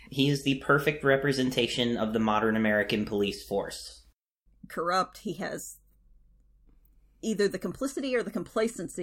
He is the perfect representation of the modern American police force. Corrupt, he has either the complicity or the complacency